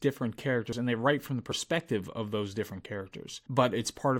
different characters and they write from the perspective of those different characters, but it's part of